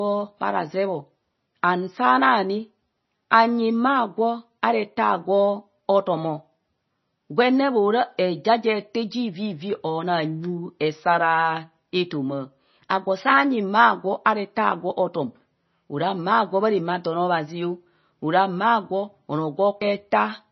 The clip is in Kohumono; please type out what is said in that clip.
agwo bhara zeebho and saanane anyi mma gwo ara ete agwo otom o gwenne moraa eja je tạ ije evivivbi anang anu hesaree etoma agwo saa nyi mma gwo ara ete agwa otom ara mma gwo bha ramaadan obhazio ara mma gwo onoo gwa taa